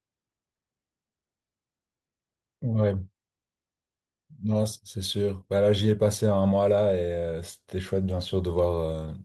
Ouais, Non, c- c'est sûr. Bah là, j'y ai passé un mois là et euh, c'était chouette, bien sûr, de voir, euh,